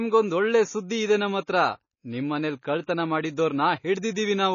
ನಿಮ್ಗೊಂದ್ ಒಳ್ಳೆ ಸುದ್ದಿ ಇದೆ ನಮ್ಹತ್ರ, ನಿಮ್ಮನೆಲ್ ಕಳ್ತನ ಮಾಡಿದ್ದೋರ್ನ ಹಿಡ್ದಿದೀವಿ ನಾವು!